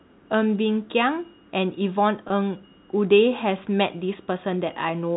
Ng Bee Kia and Yvonne Ng Uhde has Met This Person that I know